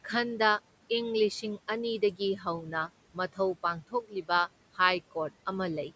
ꯓꯥꯔꯈꯟꯗ ꯢꯪ ꯂꯤꯁꯤꯡ ꯑꯅꯤꯗꯒꯤ ꯍꯧꯅ ꯃꯊꯧ ꯄꯥꯡꯊꯣꯛꯂꯤꯕ ꯍꯥꯏ ꯀꯣꯔꯠ ꯑꯃ ꯂꯩ꯫